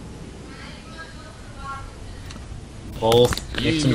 both. Mix them